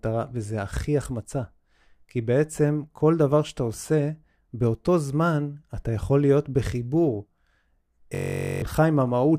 וזה הכי החמצה. כי בעצם כל דבר שאתה עושה, באותו זמן אתה יכול להיות בחיבור שלך עם המהות